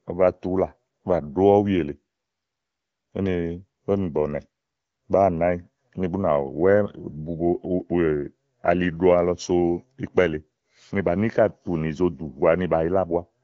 ówó báa tu úlà ówó bà ɖó ɔwì èle úni ówò nì bɔ̀nɛ bàáa nàá nyi úni búná wɛ́ bubo aliɖoa lɔ so ìkpɛ̀ lèe. úni bàá ni íkàtú zòo dùhùà ani bàa yila ábua